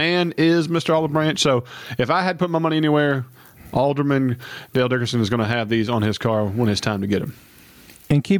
man is Mr. Olive Branch. So if I had put my money anywhere, Alderman Dale Dickerson is going to have these on his car when it's time to get him. And keep